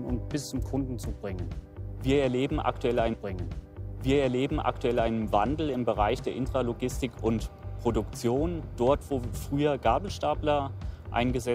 und bis zum Kunden zu bringen. Wir erleben aktuell einen Wandel im Bereich der Intralogistik und Produktion. Dort, wo früher Gabelstapler eingesetzt